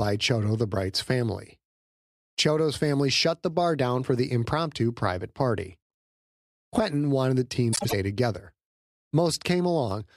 by Choto the Bright's family. Choto's family shut the bar down for the impromptu private party. Quentin wanted the team to stay together. Most came along,